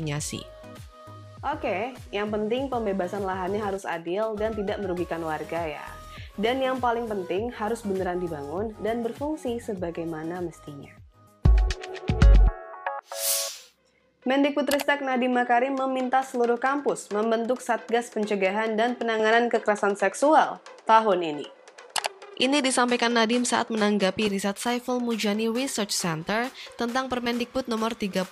konsinyasi. Oke, yang penting pembebasan lahannya harus adil dan tidak merugikan warga ya. Dan yang paling penting harus beneran dibangun dan berfungsi sebagaimana mestinya. Mendikbudristek Nadiem Makarim meminta seluruh kampus membentuk Satgas Pencegahan dan Penanganan Kekerasan Seksual tahun ini. Ini disampaikan Nadiem saat menanggapi riset Saiful Mujani Research Center tentang Permendikbud nomor 30